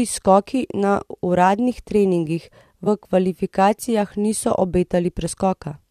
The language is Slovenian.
skoki na uradnih treningih v kvalifikacijah niso obetali preskoka.